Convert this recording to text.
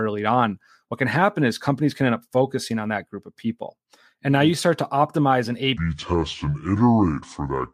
early on. What can happen is companies can end up focusing on that group of people. And now hmm. you start to optimize and A B test and iterate for that